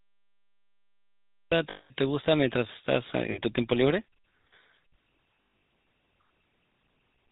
te gusta mientras estás en tu tiempo libre?